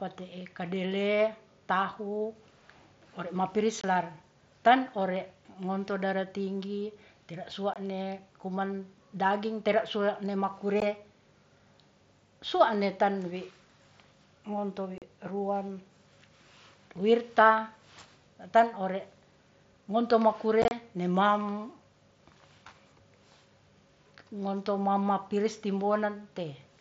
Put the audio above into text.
te'e kadelem tahu ore ma pirislar. Tan ore ngonto dara tinggi tera suwa'ne kuman daging tera' suwa'ne makure, suwa'ne tan wi ngonto wi ruam wirta, tan ore ngonto makure ne mam ngonto mamapiris timbonan te,